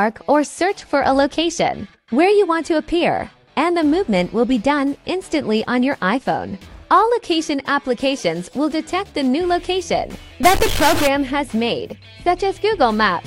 mark or search for a location where you want to appear, and the movement will be done instantly on your iPhone. All location applications will detect the new location that the program has made, such as Google Maps,